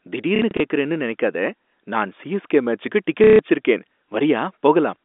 திடீர்னு கேக்குறேன்னு நினைக்காத, நான் சிஎஸ்கே மேச்சுக்கு டிக்கெட் வச்சிருக்கேன், வர்றியா போகலாம்?